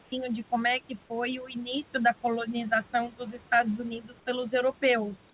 pouquinho de como é que foi o início da colonização dos Estados Unidos pelos europeus.